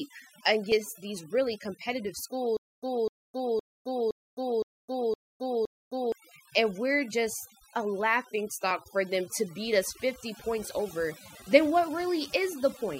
against these really competitive schools. if we're just a laughing stock for them to beat us 50 points over, then what really is the point?